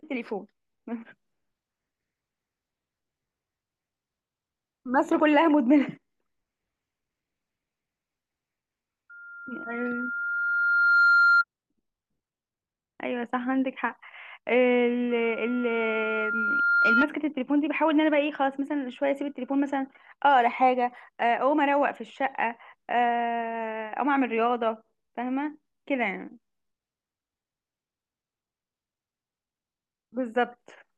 التليفون مصر كلها مدمنه ايوه أيوة صح عندك حق ال ال المسكة التليفون دي بحاول ان انا بقى ايه خلاص مثلا شويه اسيب التليفون مثلا اقرا حاجه آه، اقوم اروق في الشقه آه، اقوم اعمل رياضه فاهمه كده يعني بالظبط